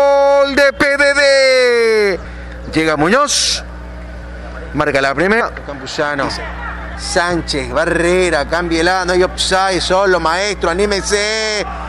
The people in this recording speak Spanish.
de PDD. Llega Muñoz. Marca la primera, Campuzano. Sánchez, Barrera, cámbiela, no hay upside, solo maestro, anímese.